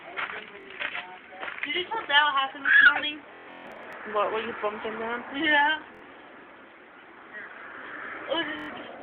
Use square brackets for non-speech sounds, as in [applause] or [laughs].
Did you tell Dad what happened this morning? What, were you bumping [laughs] down? Yeah.